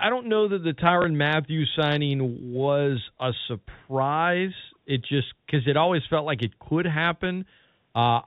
I, don't know that the Tyrann Mathieu signing was a surprise. It just because it always felt like it could happen. Uh,